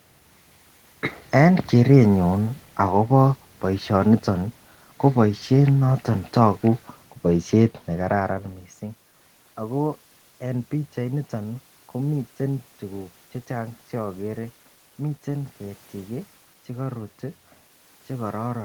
En kerenyun nii akobo boishoniton nii ko boishet noton netoku ko boishet nekararan missing ako en pichainiton nii ko miten tukuk che chang cheokere miten ketik kii chekorut tii chekororon